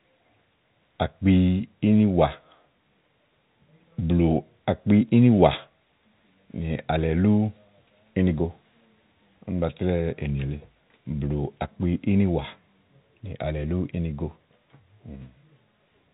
àkpi ínìwà blù àkpi ínìwà nì àlɛ̀lù ínigo úni ba trɛ́ɛ ènì èle blù àkpi ínìwà nì àlɛ̀ lú ìnigo.